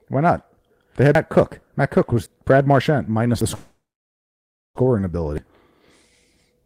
why not? They had Matt Cooke. Matt Cooke was Brad Marchand minus the scoring ability.